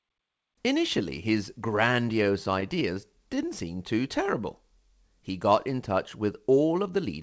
Initially, his grandiose ideas didn't seem too terrible. He got in touch with all of the leaders